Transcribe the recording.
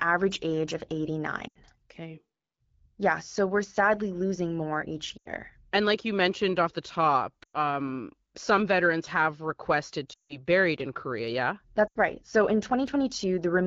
average age of 89. Okay. Yeah, so we're sadly losing more each year. And like you mentioned off the top, um, some veterans have requested to buried in Korea, yeah? That's right. So in 2022, the